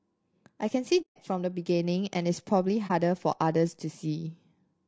I can see that from the beginning and it's probably harder for others to see